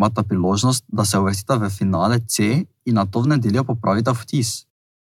imata priložnost, da se uvrstita v finale C in nato v nedeljo popravita vtis.